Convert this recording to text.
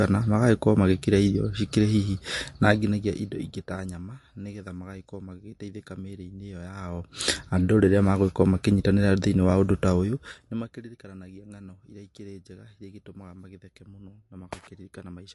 magagĩkorwo magĩkĩrĩa irio cikĩrĩ hihi na nginyagia indo ingĩ ta nyama, nĩ getha magagĩkorwo magĩgĩteithĩka mĩĩrĩ-inĩ ĩyo yao. Andũ rĩrĩa magũgĩkorwo makĩnyitanĩra thĩ-inĩ wa ũndũ ta ũyũ nĩmakĩririkananagia ng'ano iria ĩkĩrĩ njega, iria igĩtumaga magĩtheke mũno, na magakĩririkana maica